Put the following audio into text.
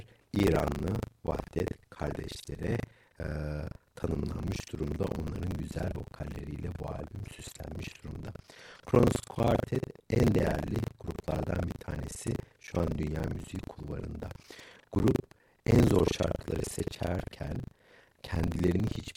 İranlı Vahdet kardeşlere e, tanımlanmış durumda. Onların güzel vokalleriyle bu albüm süslenmiş durumda. Kronos Quartet en değerli gruplardan bir tanesi şu an dünya müziği kulvarında. Grup en zor şarkıları seçerken kendilerini hiçbir